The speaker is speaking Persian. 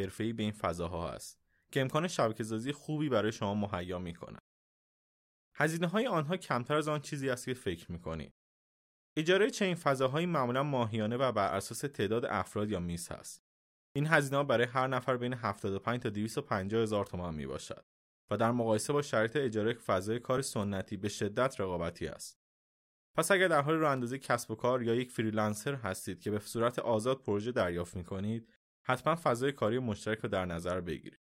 حرفه‌ای به این فضاها است که امکان شبکه‌سازی خوبی برای شما مهیا می‌کند. هزینه های آنها کمتر از آن چیزی است که فکر میکنید. اجاره چنین فضاهایی معمولا ماهیانه و بر اساس تعداد افراد یا میز هست. این هزینه برای هر نفر بین 75 تا 250 هزار تومان می باشد و در مقایسه با شرایط اجاره فضای کار سنتی به شدت رقابتی است. پس اگر در حال راه کسب و کار یا یک فریلنسر هستید که به صورت آزاد پروژه دریافت می کنید، حتما فضای کاری مشترک را در نظر بگیرید.